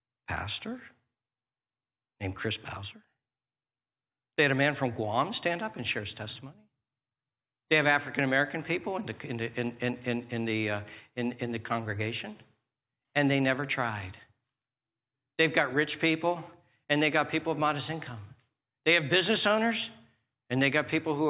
pastor named Chris Bowser. They had a man from Guam stand up and share his testimony. They have African American people in the, in, the, in, in, in, in the, uh, in, in the congregation, and they never tried. They've got rich people, and they got people of modest income. They have business owners, and they got people who